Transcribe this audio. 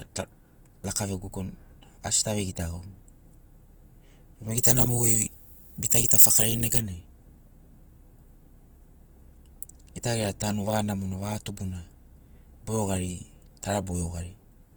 laka vegogoni asi tavegitagauni. Bema gitana mogeri. bita gita fakarini neganai gita gera tanu vaga namona vaga tubuna boiogari tara boiogari